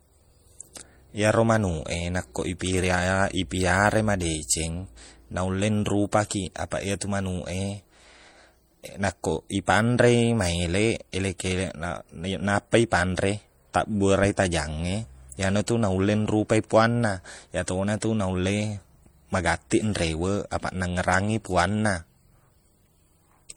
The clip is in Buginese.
Iyaro manuq e nakko ipiliaya- ripiara i madeceng naulle nrupakiq apaq iyetu manuq e nakoq ipanrei maeleq eleq-keleq na- nai- nappai panre tabburre tajang e iyena tu nulle nrupai puanna iyatona tu naulle magattiq reweq apaq nangngerrangi puanna